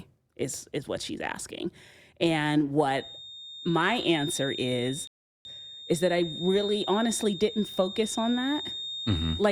is is what she's asking and what my answer is is that i really honestly didn't focus on that mm-hmm. like